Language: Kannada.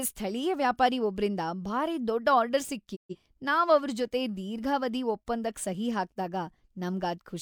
ಸ್ಥಳೀಯ ವ್ಯಾಪಾರಿ ಒಬ್ರಿಂದ ಭಾರಿ ದೊಡ್ ಆರ್ಡರ್ ಸಿಕ್ಕಿ, ನಾವ್‌ ಅವ್ರ್‌ ಜೊತೆ ದೀರ್ಘಾವಧಿ ಒಪ್ಪಂದಕ್‌ ಸಹಿ ಹಾಕ್ದಾಗ್‌ ನಮ್ಗಾದ್